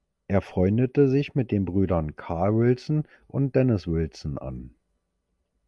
Er freundete sich mit den Brüdern Carl Wilson und Dennis Wilson an.